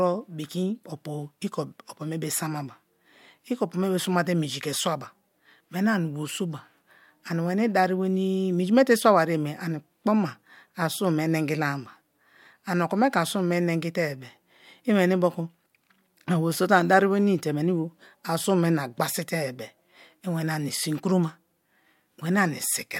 bro bebin opo-o, i ke opo me bo samaba i ke opo me bo samate minji ke swaba meni ani weriso be ani meni dari wenii ininji me te i swawariye me ani kpoma ani sum me mongi la-an ba ani oko me ke anusum me nengi te-e ieni moku ani weriso te ani dari wenii te arusun me ma gbasi tee bebe-e i weni mi sinkroma weni ani sikiri